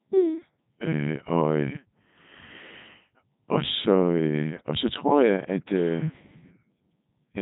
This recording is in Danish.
Mm. Øh, og, øh, og, så, øh, og så tror jeg, at, øh,